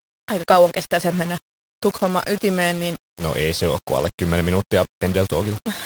aika kauan kestää se, mennä Tukholman ytimeen. Niin... No ei se ole kuin alle 10 minuuttia pendeltogilla.